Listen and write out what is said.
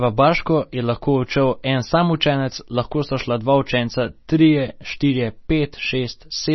v Baško je lahko odšel en sam učenec, lahko sta šla dva učenca, trije, štirje, pet, šest,